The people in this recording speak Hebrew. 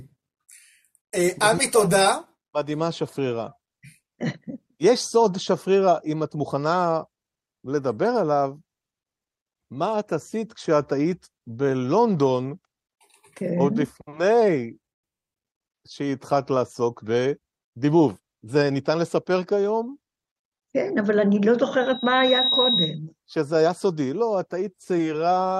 אה, עמי, תודה. מדהימה שפרירה. יש סוד שפרירה, אם את מוכנה לדבר עליו, מה את עשית כשאת היית בלונדון, כן. עוד לפני שהתחלת לעסוק בדיבוב. זה ניתן לספר כיום? כן, אבל אני לא זוכרת מה היה קודם. שזה היה סודי. לא, את היית צעירה,